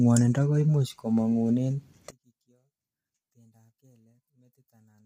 ngwonindo koimuch komangunen tigikyot, bendop kelek, metit anan